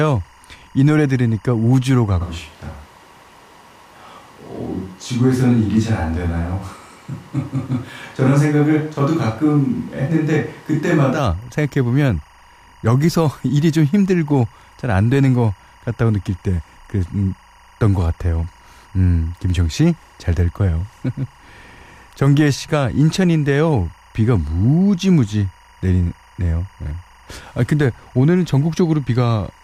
이 노래 들으니까 우주로 가고 싶다. 오, 어, 지구에서는 일이 잘 안 되나요? 저런 생각을 저도 가끔 했는데 그때마다 생각해 보면 여기서 일이 좀 힘들고 잘 안 되는 거 같다고 느낄 때 그랬던 것 같아요. 음, 김정 씨, 잘 될 거예요. 정기혜 씨가 인천인데요. 비가 무지무지 내리네요. 예. 아, 근데 오늘은 전국적으로 비가